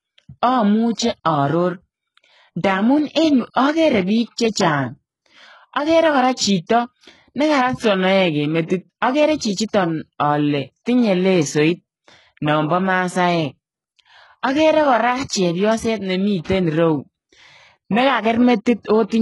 , amuchi aoror ndamun eng yu akere biik chechang akere kora chito nekarat sonoek en metit, akere chichiton ale karat lesoit nonpo masaek, akere kora chepyoset nemiten reu nekaker metit akotinye